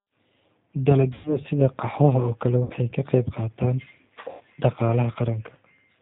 Dalagyada sida qaxwaha oo kale waxay ka qayb qaataan dhaqaalaha qaranka.